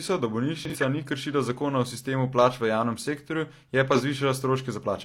da bolnišnica ni kršila zakona o sistemu plač v javnem sektorju, je pa zvišala stroške za plače.